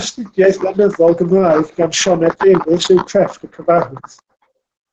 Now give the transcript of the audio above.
astudiaeth lenyddol, Gymraeg gan Sioned Davies yw Crefft y Cyfarwydd.